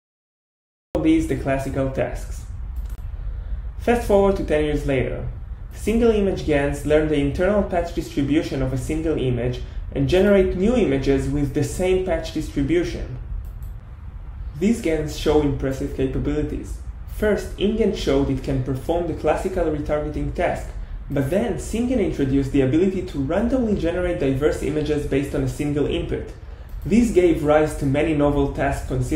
these the classical tasks. Fast forward to 10 years later. Single image GANs learn the internal patch distribution of a single image and generate new images with the same patch distribution. These GANs show impressive capabilities. First, InGAN showed it can perform the classical retargeting task, but then SinGAN introduced the ability to randomly generate diverse images based on a single input. This gave rise to many novel tasks considered